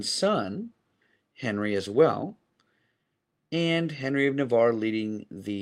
son, Henry as well, and Henry of Navarre leading the